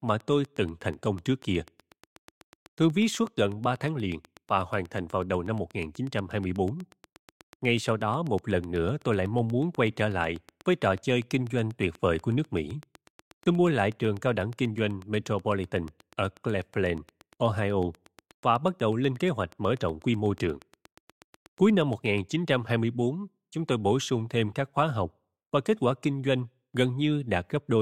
mà tôi từng thành công trước kia. Tôi viết suốt gần 3 tháng liền và hoàn thành vào đầu năm 1924. Ngay sau đó một lần nữa tôi lại mong muốn quay trở lại với trò chơi kinh doanh tuyệt vời của nước Mỹ. Tôi mua lại trường cao đẳng kinh doanh Metropolitan ở Cleveland, Ohio và bắt đầu lên kế hoạch mở rộng quy mô trường. Cuối năm 1924, chúng tôi bổ sung thêm các khóa học và kết quả kinh doanh gần như đạt gấp đôi